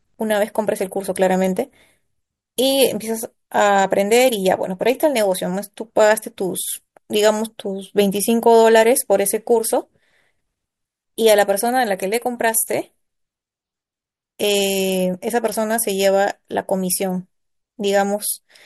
una vez compres el curso claramente, y empiezas a aprender y ya, bueno, por ahí está el negocio, más tú pagaste tus, digamos, tus 25 dólares por ese curso y a la persona a la que le compraste, eh, esa persona se lleva la comisión, digamos.